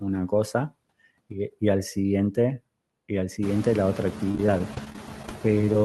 una cosa y, y al siguiente, y al siguiente la otra actividad. Pero